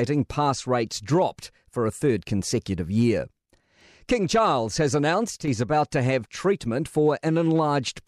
pass rates dropped for a third consecutive year. King Charles has announced he's about to have treatment for an enlarged